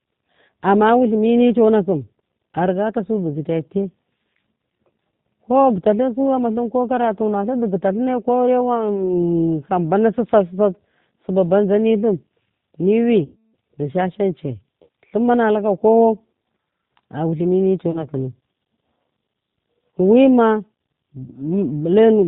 amma wulimi ni tsona kun arigatasu du guta tiyai ko agida linsu yamalum ko karatuna lum du gita linnai ko ya wan hambana sisanilin hamba banza nilim mwu du sha shance yai lummana luka kowa awulimini tsona khunu mima